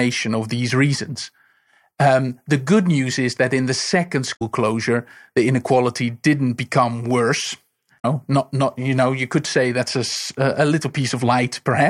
of these reasons. Um, the good news is that in the second school closure, the inequality didn't become worse know not not you know you could say that's a, a little piece of light perhaps